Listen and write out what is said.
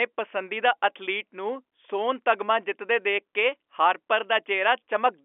ਪਸੰਦੀਦਾ ਅਥਲੀਟ ਨੂੰ ਸੋਨ ਤਗਮਾ ਜਿੱਤਦੇ ਦੇਖ ਕੇ ਹਾਰਪਰ ਦਾ ਚਿਹਰਾ ਚਮਕਦਾਰ